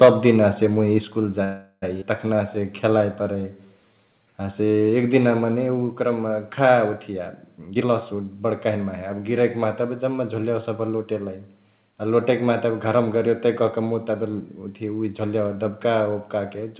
सबदिन हसे मुइ स्कूल जाइ तखना हसे खेलय परै हसे एक दिन मने ओकरमा खा ओथिया गिरलसु बड्काहिन माहे एबे गेरैक माहा एबे जम्मा झोलियावा सभ लोटेलई अ लोटाइक माहा त एबे घरवा गरेओतै कहके मुइ त एबे ओथिया गिरलसु बड्काहिन माहे एबे गेरैक ओथिया उ झोलियावा दब्काओबकाके